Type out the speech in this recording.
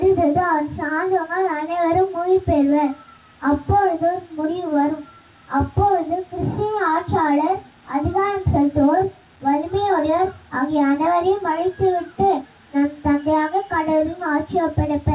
அடுத்தது அவர் சாந்தங்கள் அனைவரும் உயிர் பெறுவர் அப்பொழுது முடிவு வரும் அப்பொழுது கிறிஸ்துவின் ஆட்சியாளர் அதிகாரம் செலுத்துவோர் வலிமையுடையோர் ஆகிய அனைவரையும் அழித்துவிட்டு நம் தந்தையாக கடவுளின் ஆட்சி ஒப்படைப்பர்